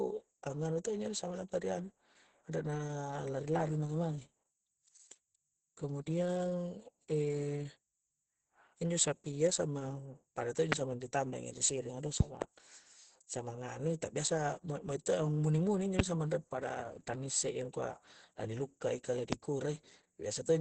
anganu to'i injo samang' lampa ri anu anre'na lari-lari mi mange-mange kemudiang e' injo sapia samang' pada to' ji injo samang' ri tambengi ri' sirina na dosa ba' samang' nganu'i ta'biasa moe'-moe' to'i ammuni-muni injo' samang re' pada ta ngisse'i kua', la nilukkai' kala' dikurei' biasa to'